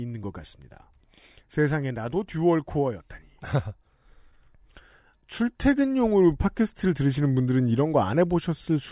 있는 것 같습니다. 세상에 나도 듀얼 코어였다니. 출퇴근용으로 팟캐스트를 들으시는 분들은 이런 거 안 해보셨을